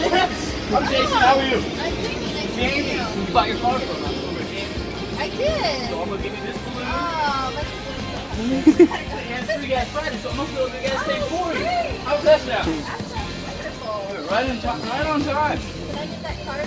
Yes! I'm Jason, how are you? I'm Jamee, nice Jamee, you bought your car from me. I did. So I'm gonna give you this balloon. Oh, my balloon. and free gas Friday, so I'm gonna fill up your gas tank oh, for you. How's that sound? Right on time. Right on time. Can I get that card?